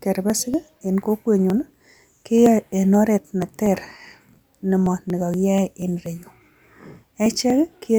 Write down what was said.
kerbesik en kokwenyun, keyoe en oret ne ter, ne mo ni kogiyoe en ireyu. Echek